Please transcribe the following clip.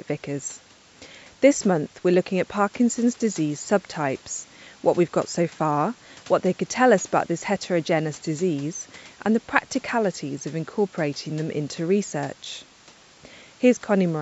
Vickers. This month, we're looking at Parkinson's disease subtypes, what we've got so far, what they could tell us about this heterogeneous disease, and the practicalities of incorporating them into research. Here's Connie